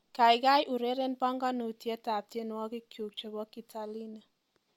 Kaikai ureren banganutiet ab tiengokikngu chebo kilatini